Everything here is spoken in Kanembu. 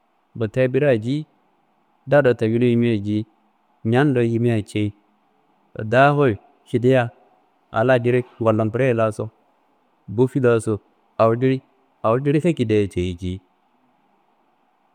birea ji, da do tamiyido jimia ye ji, ñamdo do yimia ye cayi, danguyi ciliya a la ngolonguliye laso, bofi laso, awo gili awo gili ekediya ceyi jeyi.